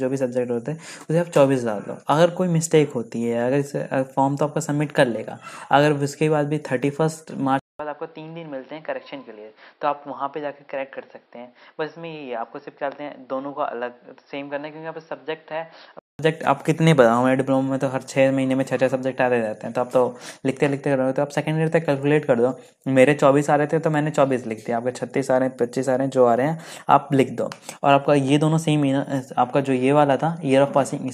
जो भी सब्जेक्ट होते हैं उसे आप चौबीस डाल दो अगर कोई मिस्टेक होती है अगर फॉर्म तो आपका सबमिट कर लेगा अगर उसके बाद भी थर्टी फर्स्ट मार्च के बाद आपको तीन दिन मिलते हैं करेक्शन के लिए तो आप वहाँ पर जाकर करेक्ट कर सकते हैं बस इसमें यही है आपको सिर्फ चाहते हैं दोनों को अलग सेम करना है क्योंकि आप सब्जेक्ट है अब सब्जेक्ट आप कितने बताओ मेरे डिप्लोमा में तो हर छः महीने में छः छः सब्जेक्ट आते रहते हैं तो आप तो लिखते लिखते करोगे तो आप सेकेंड ईयर तक कैलकुलेट कर दो मेरे चौबीस आ रहे थे तो मैंने चौबीस लिख दिया आपके छत्तीस आ रहे हैं पच्चीस आ रहे हैं जो आ रहे हैं आप लिख दो और आपका ये दोनों सेम आपका जो ये वाला था ईयर ऑफ पासिंग